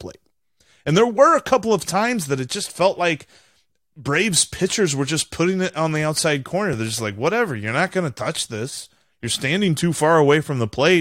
plate and there were a couple of times that it just felt like Braves pitchers were just putting it on the outside corner. They're just like, whatever, you're not going to touch this. You're standing too far away from the plate.